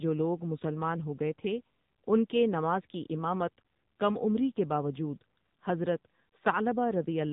جولوگ مسلمان ہو گئے تھے، ان کے نماز کی امامت کم عمری کے باوجود حضرت ثعلبہ رضی